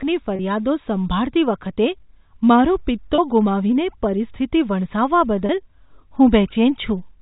ફરિયાદો સંભાળતી વખતે મારો પિત્તો ગુમાવીને પરિસ્થિતિ વણસાવવા બદલ હું બેચેન છું.